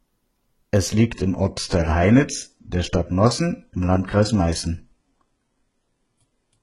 Es liegt im Ortsteil Heynitz der Stadt Nossen im Landkreis Meißen.